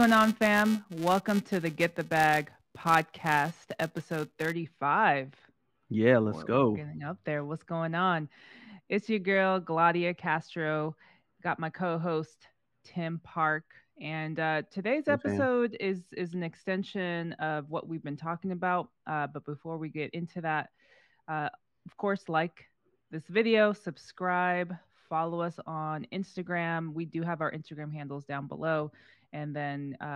going on, fam? Welcome to the Get the Bag podcast, episode 35. Yeah, let's go. Getting up there. What's going on? It's your girl, Gladia Castro. Got my co-host, Tim Park. And uh, today's hey, episode fam. is is an extension of what we've been talking about. Uh, but before we get into that, uh, of course, like this video, subscribe, follow us on Instagram. We do have our Instagram handles down below. And then